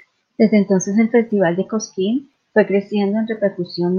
Desde entonces el Festival de Cosquín fue creciendo en repercusión